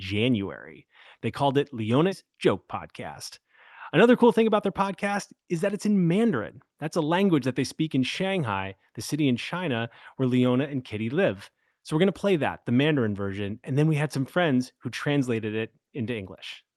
January. They called it Liona's Joke Podcast. Another cool thing about their podcast is that it's in Mandarin. That's a language that they speak in Shanghai, the city in China where Liona and Kitty live. So we're going to play that, the Mandarin version, and then we had some friends who translated it into English.